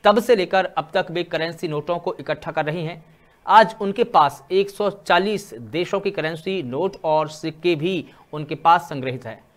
तब से लेकर अब तक वे करेंसी नोटों को इकट्ठा कर रही हैं आज उनके पास 140 देशों की करेंसी नोट और सिक्के भी उनके पास संग्रहित है